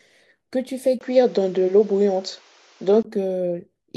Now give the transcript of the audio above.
que tu fais cuire dans de l'eau bouillante. Donc, euh,